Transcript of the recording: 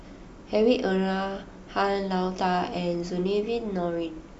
Hedwig Anuar Han Lao Da and Zainudin Nordin